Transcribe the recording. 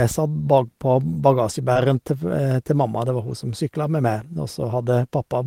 Jeg satt bakpå bagasjebæreren til f til mamma, det var hun som sykla med meg, og så hadde pappa